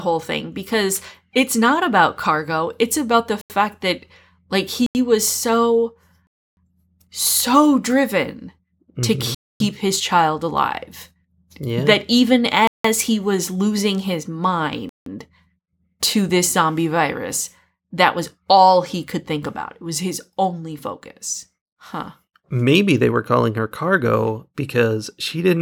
whole thing because it's not about cargo. It's about the fact that like he was so so driven mm-hmm. to keep his child alive. Yeah. That even as he was losing his mind to this zombie virus, that was all he could think about. It was his only focus. Huh. Maybe they were calling her cargo because she didn't